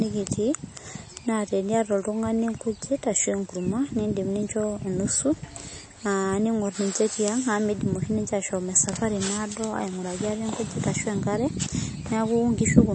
nekitii naa teniata oltung'ani inkujit ashu enkurma niindim nincho nusu, niing'orr ninche tiang' amu meidim ninche aashom esapari naado aing'uraki ate inkujit ashu enkare. Neeku inkishu